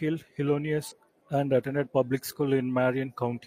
Hill, Illinois, and attended public schools in Marion County.